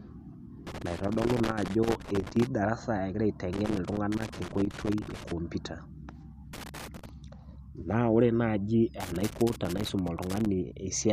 naitodolu naa ajo etii darasa egira aiteng'en iltung'ana enkoitoi e kompyuta. Naa ore naaji enaiko paaisum oltung'ani